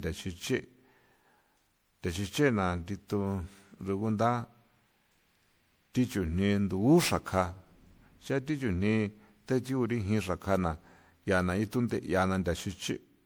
ndaxi chi' che ndexi chena ndithu rugunda thi chujni ndu xraka xra thi chujni thatsigu rijin xraka na ya na ithunde 'ia na ndaxi chi'.